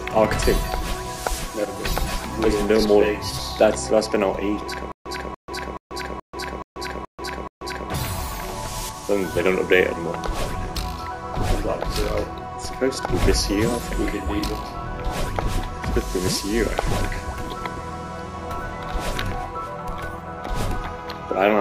Arctic. There's no more. That's that's been our ages. Coming. don't update anymore. It's supposed to be this year, I think. But be this you, I think. But I don't know